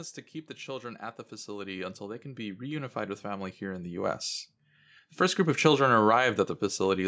is to keep the children at the facility until they can be reunified with family here in the US. The first group of children arrived at the facility